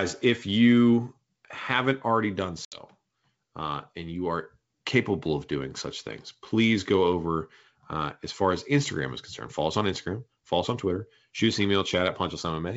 If you haven't already done so, uh, and you are capable of doing such things, please go over. Uh, as far as Instagram is concerned, follow us on Instagram Follow us on Twitter. Shoot us an email, chat at Punch List MMA.